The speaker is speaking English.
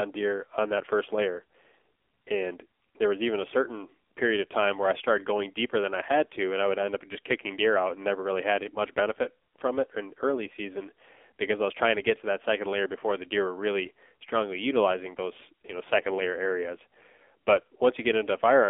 on deer on that first layer. And there was even a certain period of time where I started going deeper than I had to, and I would end up just kicking deer out and never really had much benefit from it in early season because I was trying to get to that second layer before the deer were really strongly utilizing those, you know, second layer areas. But once you get into firearm